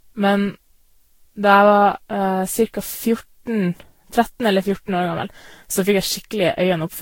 Men da jeg var cirka fjorten, tretten eller fjorten år gammel, så fikk jeg skikkelig øynene opp